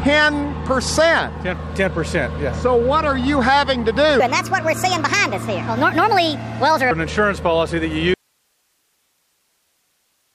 10%? 10, percent yeah. So what are you having to do? And that's what we're seeing behind us here. Well, nor normally wells are an insurance policy that you use